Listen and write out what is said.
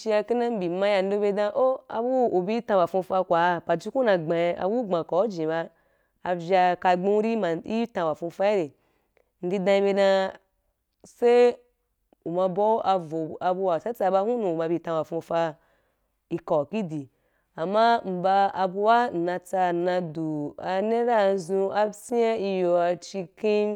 chi ya, kin dan bi, nma yan ndo be dan “oh” abu ubi tan wa fon fa ku wu? Pajukun na gbai bu ugbai ka’u igin bu, avya kagbe- itan wa fon fa’i re? Nde dan yi be dan, sai uma ba avoa bu watsatsa ba, gunu uma bi tan wa fon fa ikau ndi, amma nba abuwa nna tsa na du anara anzu, apui’a iyo’u cin ken